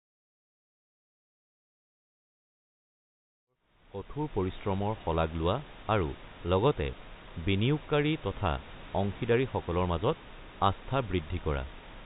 এই শিতানটোৰ উদ্দেশ্য হ’ল কোম্পানীৰ কৰ্মচাৰীসকলৰ কঠোৰ পৰিশ্ৰমৰ শলাগ লোৱা, আৰু লগতে বিনিয়োগকাৰী তথা অংশীদাৰী সকলৰ মাজত আস্থা বৃদ্ধি কৰা।